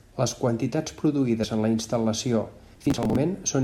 Les quantitats produïdes en la instal·lació fins al moment són